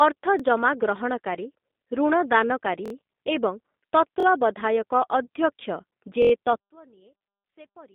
ଅର୍ଥଜମା ଗ୍ରହଣକାରୀ, ଋଣ ଦାନକାରୀ ଏବଂ ତତ୍ତ୍ୱାବଧାୟକ ଅଧ୍ୟକ୍ଷ ଯେ ତତ୍ତ୍ଵ ନିଏ ସେପରି